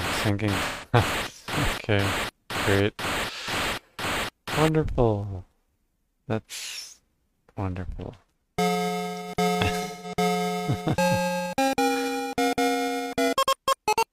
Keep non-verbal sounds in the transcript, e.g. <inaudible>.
and sinking. <laughs> okay, great. Wonderful. That's wonderful. <laughs>